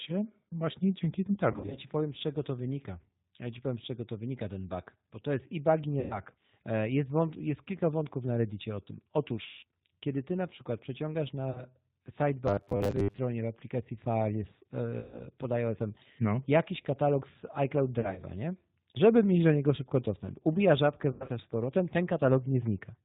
właśnie dzięki tym tagom. Ja ci powiem, z czego to wynika. Ja ci powiem, z czego to wynika ten bug, bo to jest i bug, i nie bug. E, jest, wąt- jest kilka wątków na Reddicie o tym. Otóż, kiedy ty na przykład przeciągasz na sidebar po lewej stronie w aplikacji Files e, pod iOS-em no. jakiś katalog z iCloud Drive'a, nie? Żeby mieć do niego szybko dostęp. Ubija żabkę, wracasz z powrotem, ten katalog nie znika.